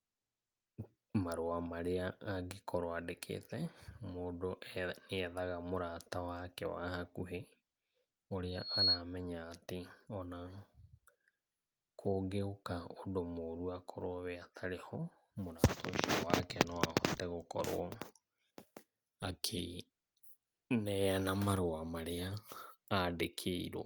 marũa marĩa angĩkorwo andĩkĩte, mũndũ nĩa, nĩethaga mũrata wake wa hakuhĩ, ũrĩa aramenya atĩ ona, kũngĩũka ũndũ mũru akorwo we atarĩ ho, mũrata ũcio wake no ahote gũkorwo akĩneana marũa marĩa andĩkĩirwo.